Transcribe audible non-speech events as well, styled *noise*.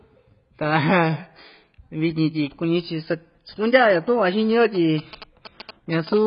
ta *laughs* vityin tyi kuñi‑chi sak sakundya'a‑yo tu'un va xiñi‑yo tyi ñasuu